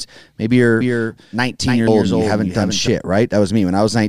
maybe you're 19 years old and you haven't done shit, right? That was me when I was